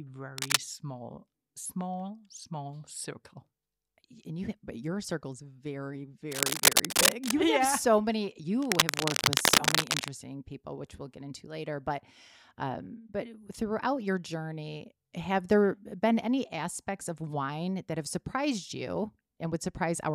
very small small small circle. And you, but your circle is very, very, very big. You yeah. have so many. You have worked with so many interesting people, which we'll get into later. But, um, but throughout your journey, have there been any aspects of wine that have surprised you and would surprise our